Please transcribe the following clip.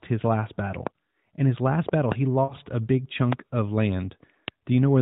his last battle? In his last battle, he lost a big chunk of land. Do you know where